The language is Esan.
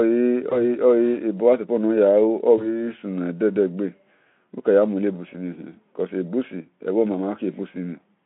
emhan ebobha suppose ne ya gholu oghi sammu ededegbe o haya muelebusi ni whein cos ebho oma ma kiebu ni